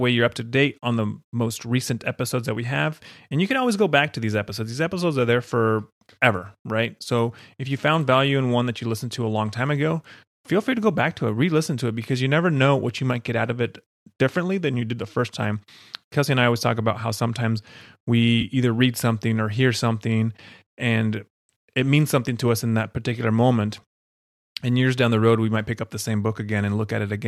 way you're up to date on the most recent episodes that we have. And you can always go back to these episodes. These episodes are there forever, right? So if you found value in one that you listened to a long time ago, feel free to go back to it, re listen to it, because you never know what you might get out of it differently than you did the first time. Kelsey and I always talk about how sometimes we either read something or hear something and it means something to us in that particular moment. And years down the road, we might pick up the same book again and look at it again